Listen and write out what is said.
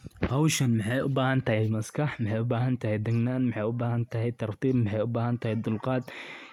Howshan mxau ubahantahy maskax, maxay ubahantahy degnan, maxay ubahantahy tartib, maxay ubahantahy dulqad.